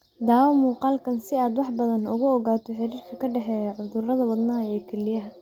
(Daawo muuqaalka si aad wax badan uga ogaato xidhiidhka ka dhexeeya cudurada wadnaha iyo kalyaha.